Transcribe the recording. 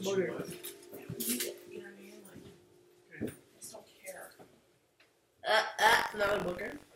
booger. Uh, uh, another booger.